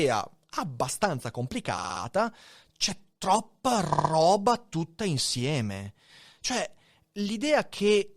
idea abbastanza complicata c'è troppa roba tutta insieme. Cioè, l'idea che